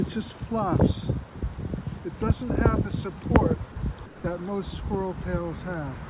It just flops. It doesn't have the support that most squirrel tails have.